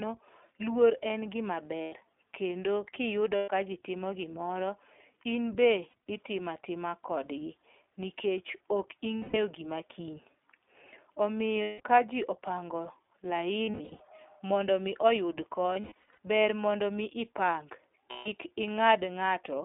luor en gima ber kendo kiyudo ka jii timo gimoro in be itimatima kodgi nikech, ok ing'eyo gima kiny omiyo ka jii opango laini mondo mii oyud kony ber mondo mii ipang kik ing'ad ng'ato